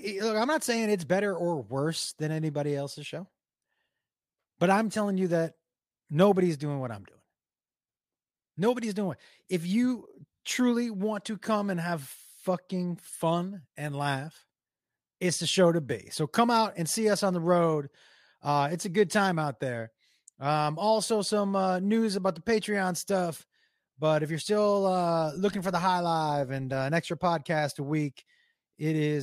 eh, eh, look, I'm not saying it's better or worse than anybody else's show, but I'm telling you that nobody's doing what I'm doing. Nobody's doing If you truly want to come and have fucking fun and laugh, it's the show to be. So come out and see us on the road. Uh, it's a good time out there. Um, also, some uh, news about the Patreon stuff. But if you're still uh, looking for the high live and uh, an extra podcast a week, it is